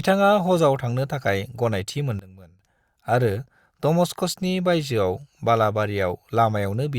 बिथाङा हजाव थांनो थाखाय गनायथि मोनदोंमोन आरो दमश्कशनि बायजोआव बालाबारियाव लामायावनो